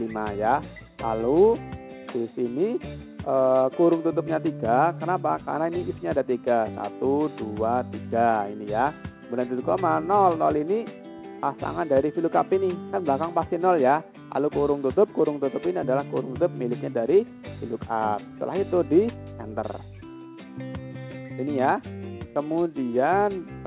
lima ya lalu di sini Eh, kurung tutupnya tiga kenapa karena ini isinya ada tiga satu dua tiga ini ya kemudian tutup koma nol nol ini pasangan dari VLOOKUP ini kan belakang pasti nol ya lalu kurung tutup kurung tutup ini adalah kurung tutup miliknya dari VLOOKUP setelah itu di enter ini ya kemudian